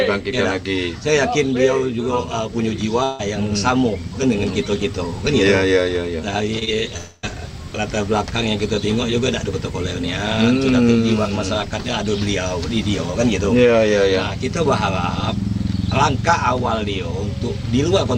Dibangkitkan ya, lagi. Saya yakin beliau juga uh, punya jiwa yang hmm. sama kan dengan hmm. kita kita kan gitu. Iya iya iya. iya. Dari uh, latar belakang yang kita tengok juga ada kolonial hmm. sudah kejiwaan masyarakatnya ada beliau di dia kan gitu. Iya iya iya. Nah, kita berharap langkah awal dia untuk di luar